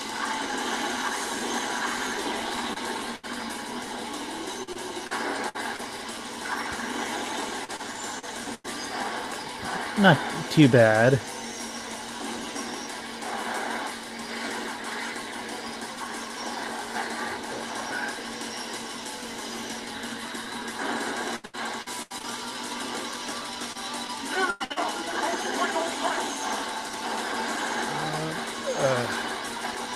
Not too bad.